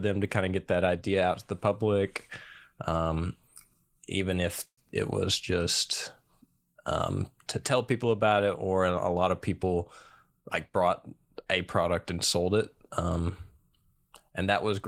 them to kind of get that idea out to the public um, even if it was just um, to tell people about it or a lot of people like brought a product and sold it. Um, and that was